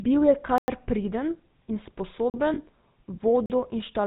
Bil je kar priden in sposoben vodoinštalater.